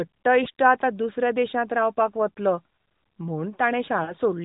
घट्ट इश्ट आतां दुसऱ्या देशांत रावपाक वतलो, म्हूण ताणें शाळा सोडली.